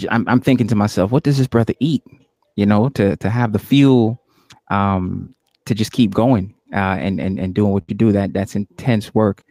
I'm, I'm thinking to myself, what does this brother eat? You know, to to have the fuel, um, to just keep going uh, and and and doing what you do. That that's intense work.